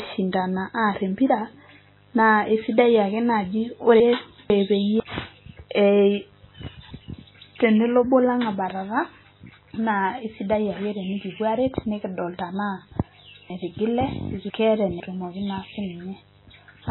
aishindana aarr empira, naa aisidai ake naaji peyie tenelo obo lang' abatata naa kesidai ake tenikipuo aaret nikidol tenaa keeta ene tigile pee kitum aatayiolo